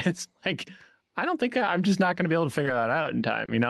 it's like i don't think I, am just not going to be able to figure that out in time you know